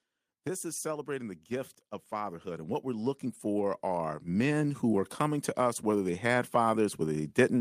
This is celebrating the gift of fatherhood. And what we're looking for are men who are coming to us, whether they had fathers, whether they didn't,